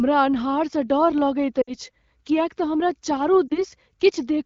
हमरा अन्हारसँ डर लगैत अछि किएक त हमरा चारु दिस किछु देख